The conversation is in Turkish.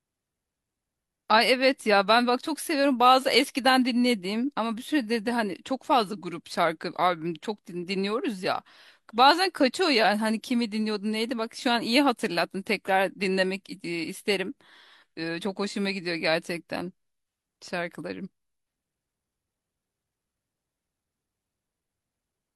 Ay evet ya ben bak çok seviyorum bazı eskiden dinlediğim ama bir süredir de hani çok fazla grup şarkı albüm çok din- dinliyoruz ya. Bazen kaçıyor yani hani kimi dinliyordu neydi bak şu an iyi hatırlattın tekrar dinlemek i- isterim. Ee, çok hoşuma gidiyor gerçekten şarkılarım.